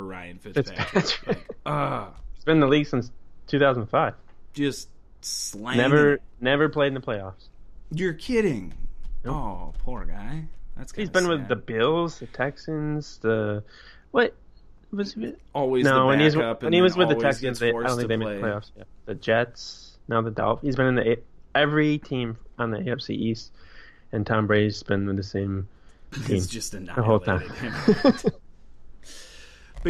Ryan Fitzpatrick. Fitzpatrick. like, uh, it's been the league since 2005. Just slang. Never, never played in the playoffs. You're kidding. Nope. Oh, poor guy. That's he's been sad. with the Bills, the Texans, the what was he, always no when he's when he was with the Texans. They, I don't think they play. made the playoffs. Yeah. The Jets, now the Dolphins. He's been in the every team on the AFC East, and Tom Brady's been with the same team. He's just the whole time. But